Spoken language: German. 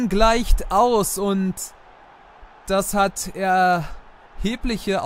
gleicht aus und das hat erhebliche